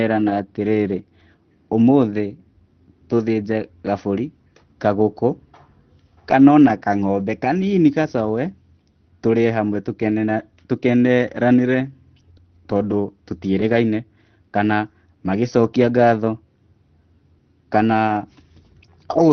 merana atĩrĩrĩ ũmũthĩ tũthĩnje kabũri, kagũkũ, kana ona kang'ombe kanini gacaũ tũrĩe hamwe tũkeneranĩre, tondũ tũtiĩrĩgaine, kana magĩcokia ngatho, kana no